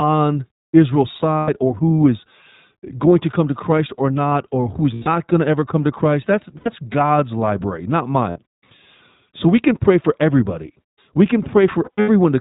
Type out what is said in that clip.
on Israel's side or who is going to come to Christ or not or who's not going to ever come to Christ. That's that's God's library, not mine. So we can pray for everybody. We can pray for everyone to